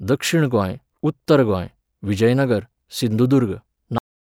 दक्षिण गोंय, उत्तर गोंय, विजयनगर, सिंधुदुर्ग,